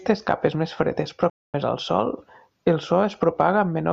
capes més fredes pròximes al sòl, el so es propaga amb menor